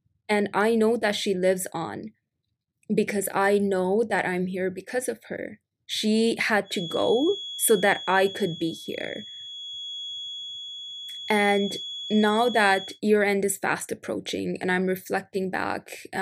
And I know that she lives on because I know that I'm here because of her. She had to go so that I could be here. And now that year end is fast approaching and I'm reflecting back